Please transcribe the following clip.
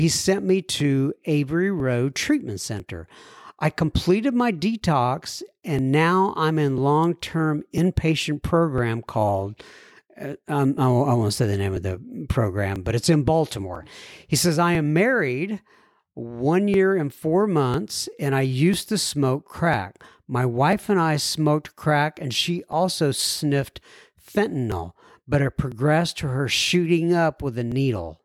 he sent me to Avery Road Treatment Center. I completed my detox and now I'm in long term inpatient program called. Uh, um, I won't say the name of the program, but it's in Baltimore. He says, I am married one year and four months, and I used to smoke crack. My wife and I smoked crack, and she also sniffed fentanyl, but it progressed to her shooting up with a needle.